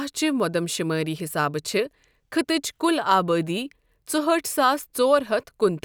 چہِ مودم شٗمٲری حِسابہٕ چھے خٕطٕچ كٗل آبٲ دی ژُہٲٹھ ساس ژور ہتھ کُنہٕ